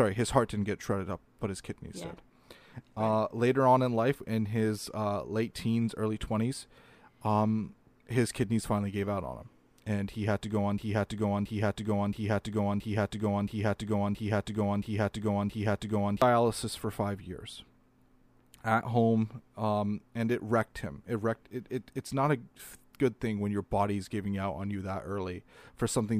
sorry, his heart didn't get shredded up but his kidneys yeah. did. Uh, right. later on in life, in his uh, late teens, early 20s, um, his kidneys finally gave out on him. And he had to go on dialysis for five years at home, um, and it wrecked him. It wrecked. It, it, it's not a good thing when your body's giving out on you that early for something